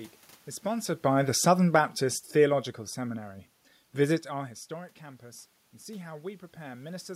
Week is sponsored by the Southern Baptist Theological Seminary. Visit our historic campus and see how we prepare ministers